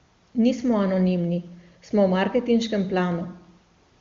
Nismo anonimni, smo v marketinškem planu.